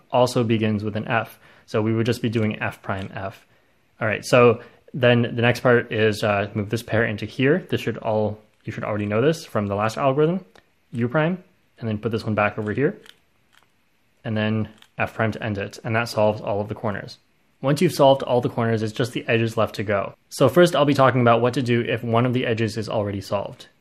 also begins with an f. So we would just be doing f prime f. All right, so then the next part is uh, move this pair into here. This should all, you should already know this from the last algorithm, u prime, and then put this one back over here, and then f prime to end it. And that solves all of the corners. Once you've solved all the corners, it's just the edges left to go. So first I'll be talking about what to do if one of the edges is already solved.